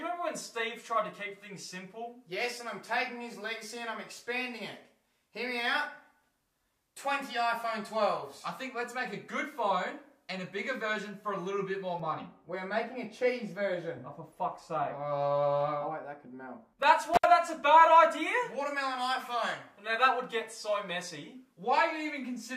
you remember when Steve tried to keep things simple? Yes, and I'm taking his legacy and I'm expanding it. Hear me out? 20 iPhone 12s. I think let's make a good phone and a bigger version for a little bit more money. We're making a cheese version. Oh, for fuck's sake. Oh, wait, that could melt. That's why that's a bad idea? Watermelon iPhone. Now that would get so messy. Why are you even considering